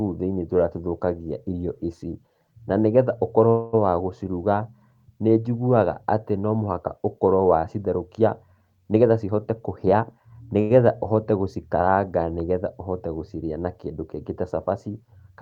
kũu thĩini tũrĩa tũthũkagia irio ici. Na nĩgetha ũkorwo wa gũciruga, nĩ njiguaga nomũhaka ũkorwo wa citherũkia, nĩgetha cihote kũhĩa, nĩgetha ũhote gũcikaranga, nĩgetha ũhote gũcirĩa na kĩndũ kĩngĩ ta cabaci